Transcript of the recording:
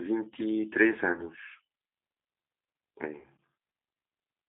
23 anos. É,